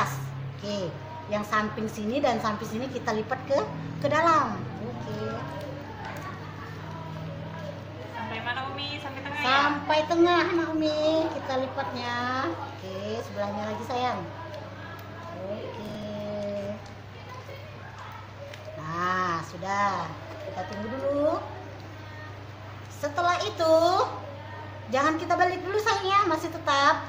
Oke. Yang samping sini dan samping sini kita lipat ke ke dalam. Oke. Sampai mana Umi? Sampai tengah ya? Sampai tengah anak Umi. Kita lipatnya. Oke, sebelahnya lagi sayang. Oke. Nah, sudah. Kita tunggu dulu. Setelah itu, jangan kita balik dulu sayangnya, masih tetap